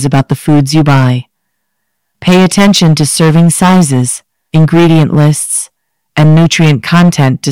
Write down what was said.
about the foods you buy. Pay attention to serving sizes, ingredient lists, and nutrient content to